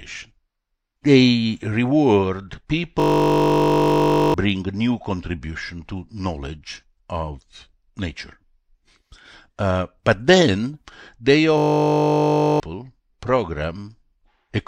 they reward people bring new contribution to knowledge of nature. Uh, but then they offer people program a